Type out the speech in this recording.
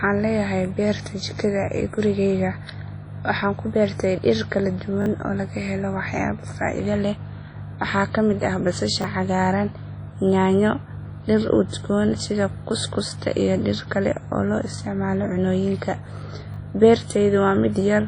waxaan leeyahay beerta jikada ee gurigeyga. Waxaan ku beertay dhir kala duwan oo laga helo waxyaabo faa’iido leh. Waxaa ka mid ah basasha cagaaran, yaanyo, dhir udgoon sida kuskusta iyo dhir kale oo loo isticmaalo cunnooyinka. Beertaydu waa mid yar